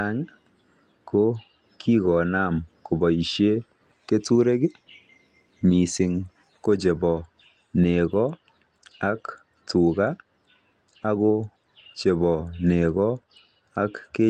kokinam koboishe keturek mising ko chebonego tuga ako chebo nego ak